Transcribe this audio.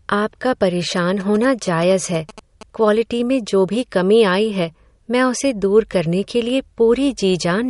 आपका परेशान होना जायज़ है, क्वालिटी में जो भी कमी आई है, मैं उसे दूर करने के लिए पूरी जी जान